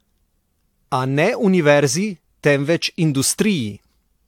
A ne univerzi, temveč industriji!